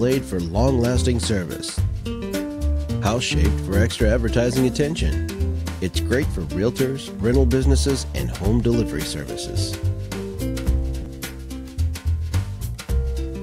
blade for long-lasting service. House-shaped for extra advertising attention. It's great for realtors, rental businesses, and home delivery services.